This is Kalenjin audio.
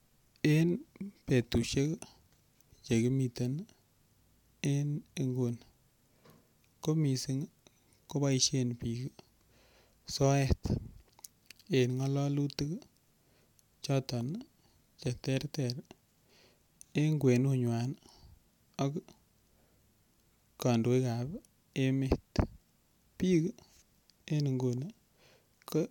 Eng betushek chekimiten eng nguni ko mising koboishen biik soet en ngalalutik choton che ter ter eng kwenungwany ak kandoik ap emet biik en nguni ko